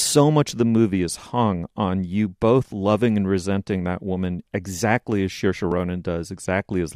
So much of the movie is hung on you both loving and resenting that woman exactly as Saoirse Ronan does, exactly as